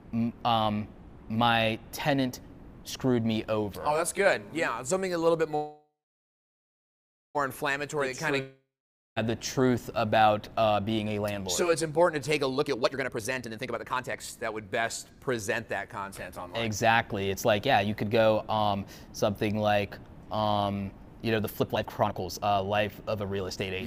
um, my tenant screwed me over. Oh, that's good. Yeah, something a little bit more inflammatory the that kind of the truth about uh, being a landlord. So it's important to take a look at what you're going to present and then think about the context that would best present that content online. Exactly. It's like, yeah, you could go um, something like, um, you know, the Flip Life Chronicles, uh, Life of a Real Estate Agent.